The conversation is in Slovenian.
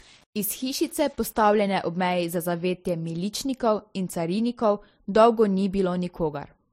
Iz hišice, postavljene ob meji za zavetje miličnikov in carinikov, dolgo ni bilo nikogar.